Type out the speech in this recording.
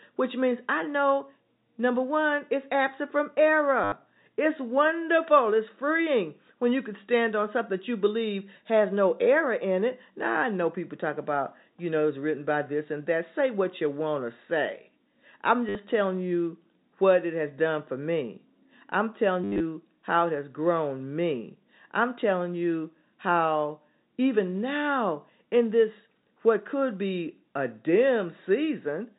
which means I know, number one, it's absent from error. It's wonderful. It's freeing when you can stand on something that you believe has no error in it. Now, I know people talk about, you know, it's written by this and that. Say what you want to say. I'm just telling you what it has done for me. I'm telling you how it has grown me. I'm telling you how even now in this what could be a dim season,